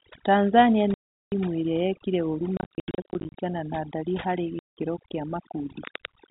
Tanzania timu ĩrĩa yekire ũru makĩria kũringana na ndari harĩ gĩkĩro kĩa makundi.